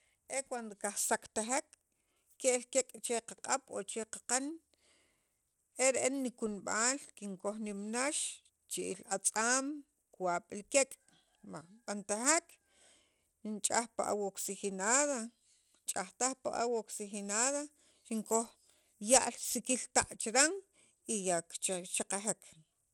e cuando kaj saktajek ke'el kiik' che qaq'ab' o cha qaqan e re'en nikunb'al kin kon nimnax richi'iil atz'aam kiwab' li keek' va kib'antaji kinch'aj pi awa oxigenada ch'ajtaj pi awa oxijgenada kinkoj ya'l sikilta' chiran y ya kichaqajek.